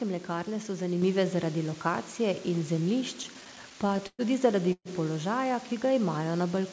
mlekarne so zanimive zaradi lokacije in zemljišč pa tudi zaradi položaja, ki ga imajo na